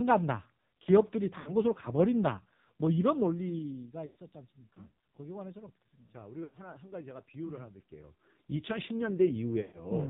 도망간다. 기업들이 다른 곳으로 가버린다. 뭐 이런 논리가 있었지 않습니까? 네. 거기에 관해서는 어떻게 생각하세요? 자, 우리가 하나 한 가지 제가 비유를 음. 하나 드릴게요. 2010년대 이후에요. 음.